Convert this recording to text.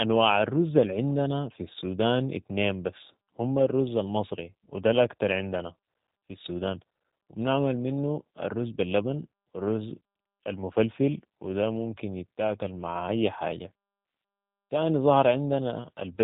انواع الرز العندنا في السودان اتنين بس هم الرز المصري و ده الاكتر عندنا في السودان و بنعمل منه الرز باللبن و الرز المفلفل و ده ممكن يتاكل مع اي حاجة. تاني ظهر عندنا